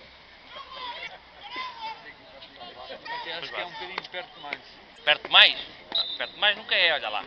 acho que é um bocadinho perto mais. Perto mais? Não, perto mais nunca é, olha lá.